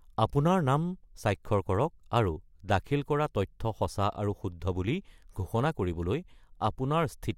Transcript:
আপোনাৰ নাম স্বাক্ষৰ কৰক আৰু দাখিল কৰা তথ্য সঁচা আৰু শুদ্ধ বুলি ঘোষণা কৰিবলৈ আপোনাৰ স্থিতি